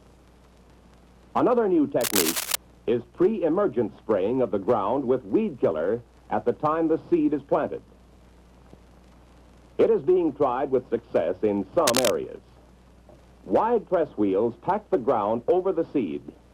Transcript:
Another new technique is pre-emergent spraying of the ground with weed killer at the time the seed is planted. It is being tried with success in some areas. Wide press wheels pack the ground over the seed